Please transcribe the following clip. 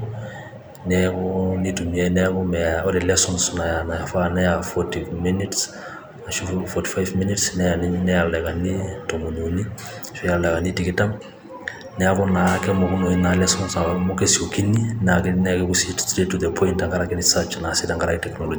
neeku ore lesson naifaa neya forty minutes ashu forty five minutes neya ildaikani tomoniuni ashu eya ildaikani tikitam neeku naa kemokunoyu naa lessons amu kesiokini naa kepuoi sii straight to the point tenkarake research naasi tenkarake teknologia.